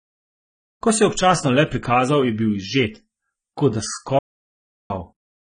Ko se je občasno le prikazal, je bil izžet, kot da skoraj spal.